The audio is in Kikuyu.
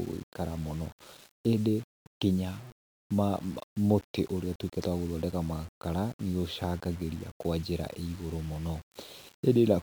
gũgĩikara mũno. ĩndĩ nginya mũtĩ ũrĩa ũtuĩkĩte wa gũthondeka makara nĩ ũcangagĩrĩa kwa njĩra ĩĩ igũrũ mũno. ĩndĩ nako